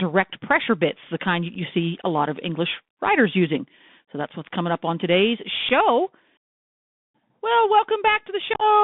direct pressure bits, the kind you see a lot of English writers using. So that's what's coming up on today's show. Well, welcome back to the show,